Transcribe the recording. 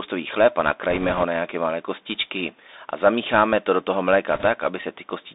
toustový chléb a nakrajíme ho na nějaké malé kostičky a zamícháme to do toho mléka tak, aby se ty kostičky